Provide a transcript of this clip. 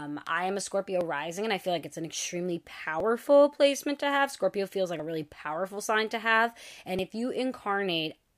I am a Scorpio rising, and I feel like it's an extremely powerful placement to have. Scorpio feels like a really powerful sign to have. And if you incarnate